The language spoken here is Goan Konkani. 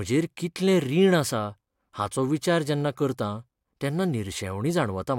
म्हजेर कितलें रीण आसा हाचो विचार जेन्ना करतां तेन्ना निरशेवणी जाणवता